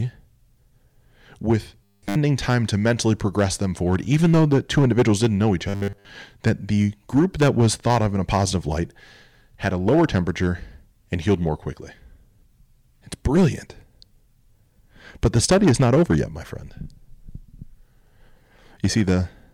with spending time to mentally progress them forward, even though the two individuals didn't know each other, that the group that was thought of in a positive light had a lower temperature and healed more quickly. It's brilliant. But the study is not over yet, my friend. You see, the,